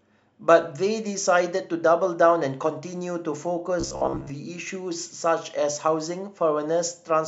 but they decided to double down and continue to focus on the issues such as housing foreigners